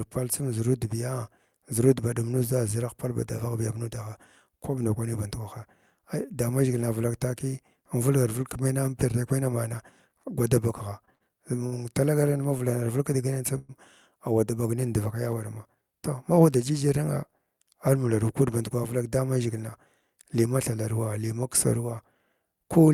Zirpal tsum zirud biya, zirudba dum nuda zuragh pal ba davagh biyam nudaha kwaɓ nold kwani bandkwaha ia damazhigilna vilak taki invigar vilg kəmena inpiyarna kəmena amana gwada bakgha talagarn mavelanar velg kədiginin tsun auwa da ɓagnim devakaya warama to magha uda jijirena amularu kud band kwa velak damazhigil na li mathalaruwa li maksarwa ku